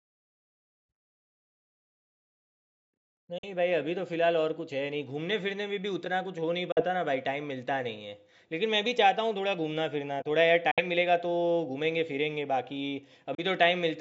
नहीं भाई अभी तो फिलहाल और कुछ है नहीं घूमने फिरने में भी उतना कुछ हो नहीं पाता ना भाई टाइम मिलता नहीं है लेकिन मैं भी चाहता हूँ थोड़ा घूमना फिरना थोड़ा यार टाइम मिलेगा तो घूमेंगे फिरेंगे बाकी तो टाइम मिलता